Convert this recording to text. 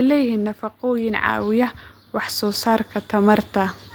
leeyihiin nafaqooyin caawiya wax soo saarka tamarta.